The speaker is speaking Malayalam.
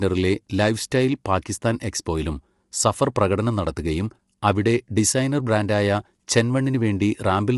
സെന്ററിലെ ലൈഫ്സ്റ്റൈൽ പാകിസ്ഥാൻ എക്സ്പോയിലും സഫർ പ്രകടനം നടത്തുകയും അവിടെ ഡിസൈനർ ബ്രാൻഡായ ചെൻ വണ്ണിനു വേണ്ടി റാംപിൽ